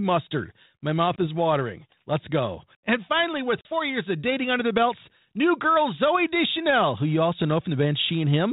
mustard. My mouth is watering. Let's go. And finally, with four years of dating under the belts, new girl Zooey Deschanel, who you also know from the band She and Him,